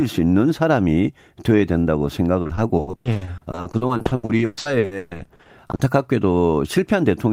수 있는 사람이 돼야 된다고 생각을 하고 네. 아, 그동안 참 우리 역사에 안타깝게도 실패한 대통령이